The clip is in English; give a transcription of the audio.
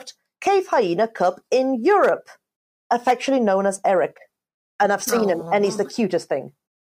cave hyena cub in Europe, affectionately known as Eric. And I've seen Aww. him, and he's the cutest thing.